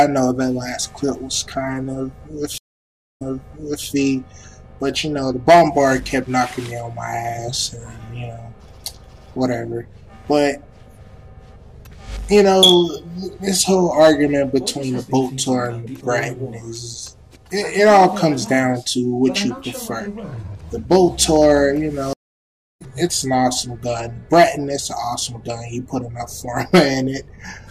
I know that last clip was kind of iffy, but you know, the bombard kept knocking me on my ass and you know, whatever. But you know, this whole argument between the Boltor and Braton is it, it, all comes down to what you prefer. The boat you know, it, it's an awesome gun. Braton, it's an awesome gun. You put enough forma in it.